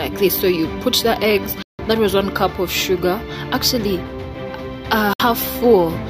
like this so you put the eggs that was one cup of sugar actually uh, half full.